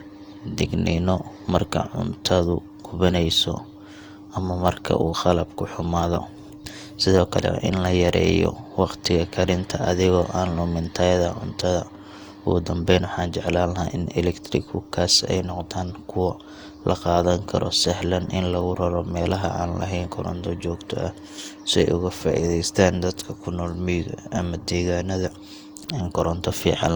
digniino marka cuntadu gubaneyso, ama marka uu qalabku xumaado. Sidoo kale, waa in la yareeyo waqtiga karinta adigoo aan lumin tayada cuntada. Ugu dambayn, waxaan jeclaan lahaa in electric cookers ay noqdaan kuwo la qaadan karo, sahlan in lagu raro meelaha aan lahayn koronto joogto ah, si ay uga faa’iidaystaan dadka ku nool miyiga ama deegaannada aan koronto fiican